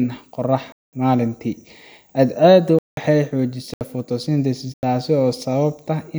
qorrax maalintii ah. Cadceeddu waxay xoojisaa photosynthesis, taasoo sababta